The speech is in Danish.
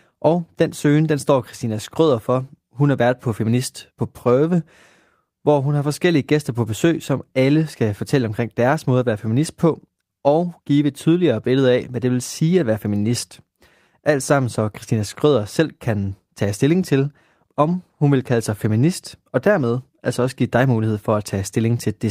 og den søgen, den står Christina Skrøder for. Hun har været på Feminist på prøve, hvor hun har forskellige gæster på besøg, som alle skal fortælle omkring deres måde at være feminist på, og give et tydeligere billede af, hvad det vil sige at være feminist. Alt sammen så Christina Skrøder selv kan tage stilling til, om hun vil kalde sig feminist, og dermed altså også give dig mulighed for at tage stilling til det